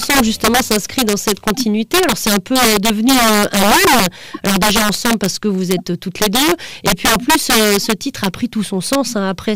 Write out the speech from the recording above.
Ensemble, justement, s'inscrit dans cette continuité. Alors, c'est un peu euh, devenu euh, un hymne. Alors, déjà, Ensemble, parce que vous êtes euh, toutes les deux. Et puis, en plus, ce titre a pris tout son sens hein, après